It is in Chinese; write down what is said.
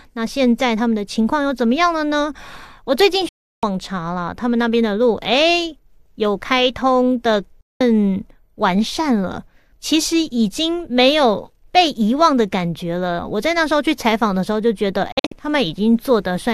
那现在他们的情况又怎么样了呢？我最近去网查了，他们那边的路，哎，有开通的更完善了。其实已经没有被遗忘的感觉了。我在那时候去采访的时候就觉得，哎，他们已经做的算